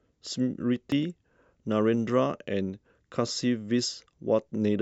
Smriti Narendra and Kasiviswanathan